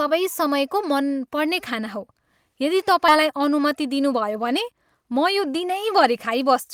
सबै समयको मनपर्ने खाना हो, यदि तपाईँले मलाई अनुमति दिनुभयो भने, म यो दिनैभरि खाइबस्छु।